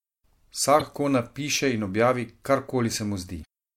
Vsak lahko napiše in objavi, karkoli se mu zdi.